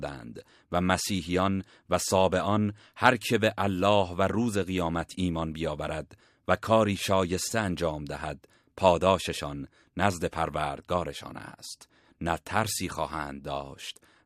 شدند و مسیحیان و سابعان هر که به الله و روز قیامت ایمان بیاورد و کاری شایسته انجام دهد پاداششان نزد پروردگارشان است نه ترسی خواهند داشت